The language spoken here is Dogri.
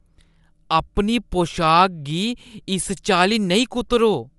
अपनी पोशाक गी इस चाल्ली नेईं कुतरो।